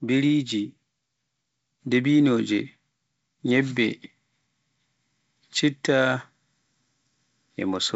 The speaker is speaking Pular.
biriji, dibinoje, nyebbe, citta,